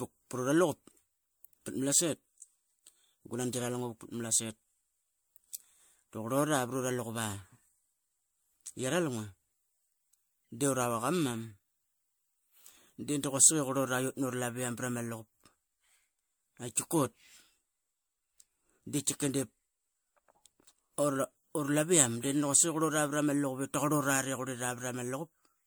puk pruralaqup patma Malasaet gunan giaralngua vuk patma Malasaet. Daqurara vruraluqap aa I yaralngua de uravak Amani ded daqusik I qurara utno takviyam prama luqup qatikot deqatika dep oralaviam de nani quasik I qurora varama luqup ip taquar urari I qurera varama luqup.